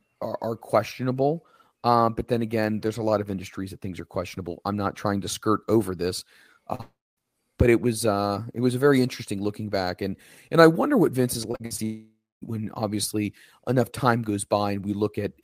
are, are questionable. Um, but then again, there's a lot of industries that things are questionable. I'm not trying to skirt over this. Um, but it was uh, it was very interesting looking back, and and I wonder what Vince's legacy when obviously enough time goes by and we look at